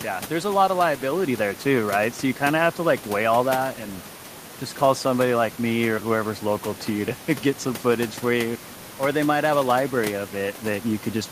Yeah, there's a lot of liability there too, right? So you kind of have to like weigh all that and just call somebody like me or whoever's local to you to get some footage for you. Or they might have a library of it that you could just